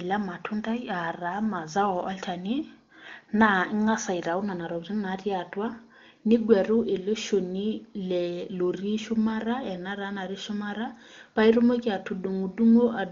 ele matundai aa taa mazao olchani, naa ing'asa aitau nena tokitin natii atua, nigwetu ele shoni le lotii shumata ena taa nati shumata paake itumoki atudung'dung'o